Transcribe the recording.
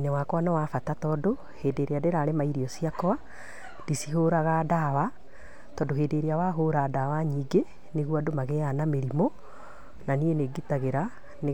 wakwa nĩ wa bata tondũ, hĩndĩ ĩrĩa ndĩrarĩma irio ciakwa, ndicihoraga ndawa, todũ hĩndĩ ĩrĩa wahũra ndawa nyingĩ nĩguo andũ magĩaga na mĩrimũ na niĩ nĩ ngitagĩra